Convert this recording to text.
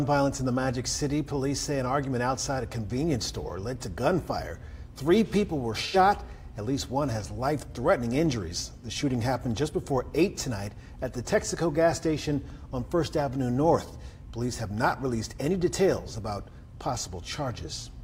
violence in the Magic City. Police say an argument outside a convenience store led to gunfire. Three people were shot. At least one has life threatening injuries. The shooting happened just before 8 tonight at the Texaco gas station on 1st Avenue North. Police have not released any details about possible charges.